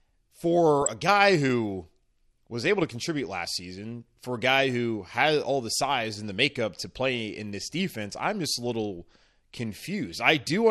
For a guy who was able to contribute last season, for a guy who had all the size and the makeup to play in this defense, I'm just a little confused. I do